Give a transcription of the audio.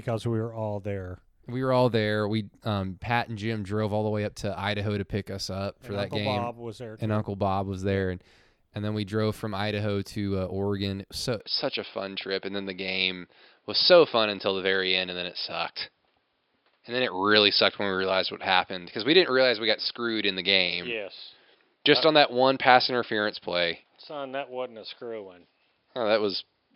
Because we were all there we were all there. We um, Pat and Jim drove all the way up to Idaho to pick us up for and that Uncle game. Bob was there, too. and Uncle Bob was there, and and then we drove from Idaho to uh, Oregon. So such a fun trip, and then the game was so fun until the very end, and then it sucked. And then it really sucked when we realized what happened because we didn't realize we got screwed in the game. Yes. Just Uh, on that one pass interference play. Son, that wasn't a screwing. Oh, that was.